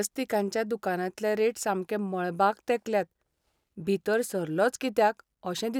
यादस्तिकांच्या दुकानांतले रेट सामके मळबाक तेंकल्यात. भितर सरलोंच कित्याक अशें